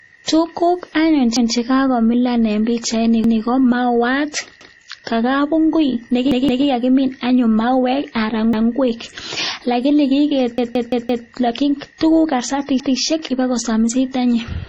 Tuguk anyun chekakomilan anyun en bichait niton anyun ko mauwat ko kabingui nekakimin anyun mauwek anan ingwek lakini kikelaki tuguk kartasishek Kotor kosamisit anyun